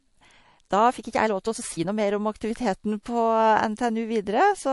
Da fikk ikke jeg lov til å så si noe mer om aktiviteten på NTNU Videre, så